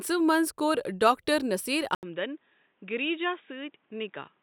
مٕنٛز کۄٚر ڈاکٹر نٔسیٖر اَحمدَن گِریٖجا سٕتی نِکاح۔